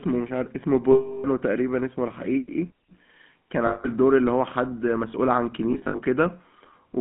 اسمه مش عارف اسمه بول دانو تقريبا اسمه الحقيقي كان عامل دور اللي هو حد مسؤول عن كنيسة وكده